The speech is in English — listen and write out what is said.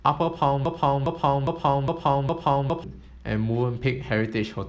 Upper Palm and Movenpick Heritage